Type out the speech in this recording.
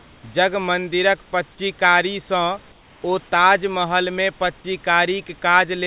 जगमन्दिरक पच्चीकारीसँ ओ ताजमहलमे पच्चीकारीक काज